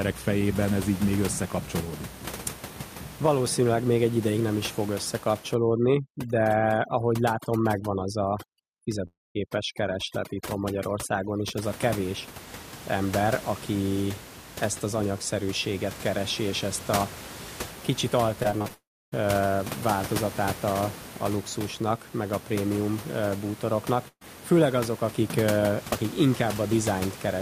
fejében ez így még összekapcsolódik. Valószínűleg még egy ideig nem is fog összekapcsolódni, de ahogy látom, megvan az a fizetőképes kereslet itthon Magyarországon is, az a kevés ember, aki ezt az anyagszerűséget keresi, és ezt a kicsit alternatív változatát a, a luxusnak, meg a prémium bútoroknak. Főleg azok, akik, akik inkább a dizájnt